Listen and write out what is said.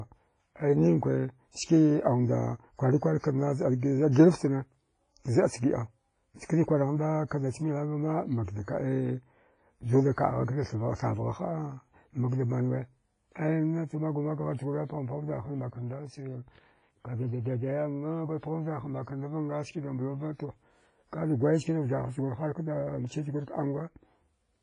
ai ninkwa ske aumda kwarikwar kanna zəa giraf chana zəach giəa nchkani kwar ghandach milnan vama makda kaəe juda kaəgha kda thavgha haəa makda manwe aya nata magwma magw ghar chgura paghama pgha vjarhada makarnda to kadida daidaya amma ngagur pgham vjarhan makarndava nga skida mbluva to kada gwai chkani vjarha chgur harkda mchich gura kəanguwa